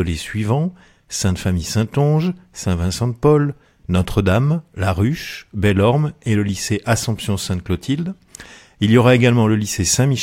suivants Sainte-Famille-Saintonge, Saint-Vincent-de-Paul, Notre-Dame, La Ruche, Belle-Orme et le lycée Assomption-Sainte-Clotilde. Il y aura également le lycée Saint-Michel